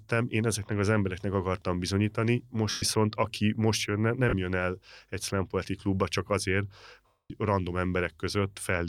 jöttem, én ezeknek az embereknek akartam bizonyítani, most viszont aki most jön, nem jön el egy slampoeti klubba csak azért, random emberek között